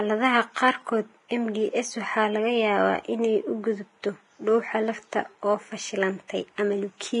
Xaaladaha qaarkood, MDS waxa laga yaabaa inay u gudubto dhuuxa lafta oo fashilantay ama leukemia